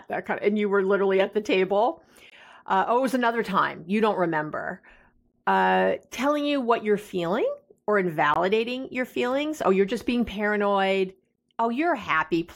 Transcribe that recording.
that kind of, and you were literally at the table. Uh, oh, it was another time. You don't remember. Uh, telling you what you're feeling or invalidating your feelings. Oh, you're just being paranoid. Oh, you're happy,